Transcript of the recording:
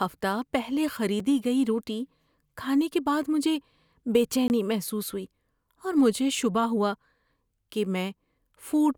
ہفتہ پہلے خریدی گئی روٹی کھانے کے بعد مجھے بے چینی محسوس ہوئی اور مجھے شبہ ہوا کہ میں فوڈ